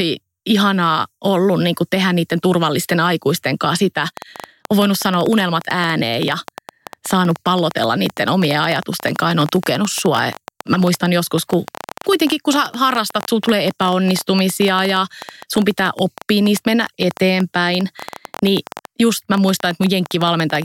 ihanaa ollut niin kuin tehdä niiden turvallisten aikuisten kanssa sitä. On voinut sanoa unelmat ääneen ja saanut pallotella niiden omien ajatusten kanssa. Ne on tukenut sua. Mä muistan joskus, kun kuitenkin kun sä harrastat, sulla tulee epäonnistumisia ja sun pitää oppia niistä mennä eteenpäin – niin just mä muistan, että mun jenkkivalmentajakin